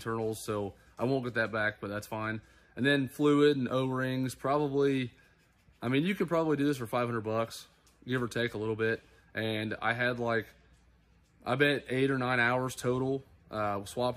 internals, so I won't get that back. But that's fine. And then fluid and O rings, probably. I mean, you could probably do this for 500 bucks, give or take a little bit. And I had like, I bet eight or nine hours total uh, swapping